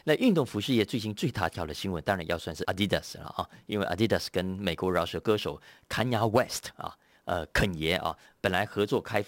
那运动服饰业最近最大条的新闻，当然要算是 Adidas 了啊，因为 Adidas 跟美国饶舌歌手 Kanye West 啊，呃，肯爷啊，本来合作开